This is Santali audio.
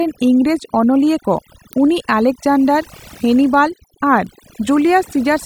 ᱤᱝᱨᱮᱡᱽ ᱚᱱᱚᱞᱤᱭᱟᱹ ᱠᱚ ᱩᱱᱤ ᱟᱞᱮᱠᱡᱟᱱᱰᱟᱨ, ᱦᱮᱱᱤᱵᱟᱞ ᱟᱨ ᱡᱩᱞᱤᱭᱟᱥ ᱥᱤᱡᱟᱨ